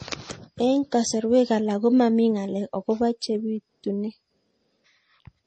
Eng' kasarwek alak ko mami ng'alek akopo ole pitunee